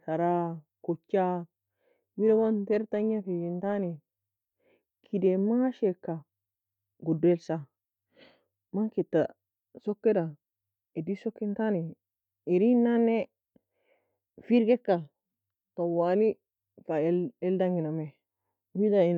batara kocha jowa gon ter tanga fe entani kid mashi ka goude elsa min kid ta sokeda eidi soki entani enin na firgika twali fa el eldangi nami wida